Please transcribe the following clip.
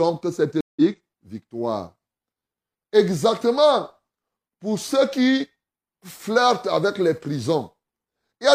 donc cette victoire. Exactement. Pour ceux qui flirtent avec les prisons, il y a